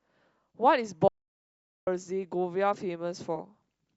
what is Bosnia Herzegovina famous for